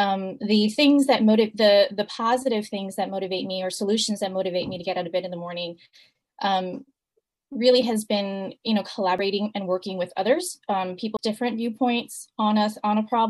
Um, the things that motivate the the positive things that motivate me or solutions that motivate me to get out of bed in the morning um, really has been you know collaborating and working with others um, people different viewpoints on us on a